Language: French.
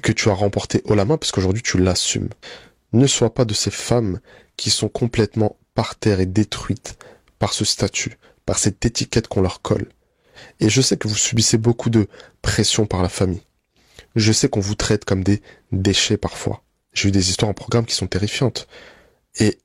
que tu as remporté haut la main parce qu'aujourd'hui tu l'assumes. Ne sois pas de ces femmes qui sont complètement par terre et détruites par ce statut, par cette étiquette qu'on leur colle. Et je sais que vous subissez beaucoup de pression par la famille. Je sais qu'on vous traite comme des déchets parfois. J'ai eu des histoires en programme qui sont terrifiantes. Et